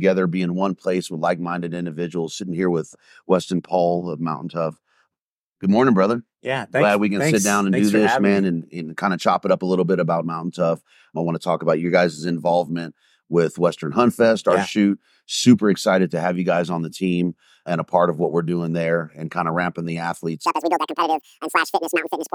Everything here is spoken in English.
together, be in one place with like minded individuals, sitting here with Weston Paul of Mountain Tough. Good morning, brother. Yeah, thanks, glad we can thanks, sit down and do this, man, and, and, kind of chop it up a little bit about Mountain Tough. I want to talk about your guys' involvement with Western Hunt Fest, our yeah. shoot. Super excited to have you guys on the team and a part of what we're doing there and kind of ramping the athletes up as we build that competitive and slash fitness, mountain fitness